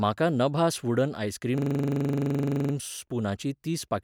म्हाका नभास wooden ice cream स्पूनाचीं तीस